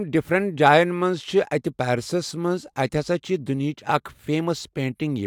different جاین منٛز چھِ اتہِ پیرسس منٛز اتہِ ہسا چھِ دُنہیٖچ اکھ فیمس پینٚٹنگ